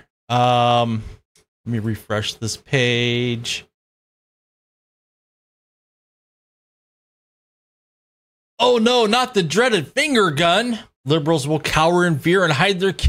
Um, let me refresh this page. Oh no, not the dreaded finger gun. Liberals will cower in fear and hide their